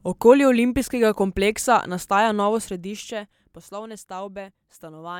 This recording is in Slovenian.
Okoli olimpijskega kompleksa nastaja novo središče, poslovne stavbe, stanovanja,